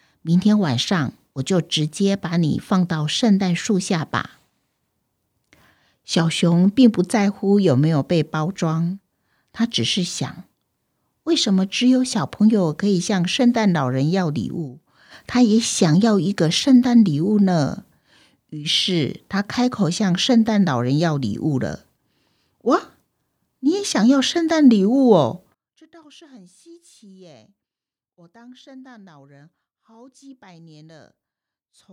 明天晚上我就直接把你放到圣诞树下吧。小熊并不在乎有没有被包装，他只是想，为什么只有小朋友可以向圣诞老人要礼物？他也想要一个圣诞礼物呢。于是他开口向圣诞老人要礼物了。哇，你也想要圣诞礼物哦？这倒是很稀奇耶。我当圣诞老人好几百年了，从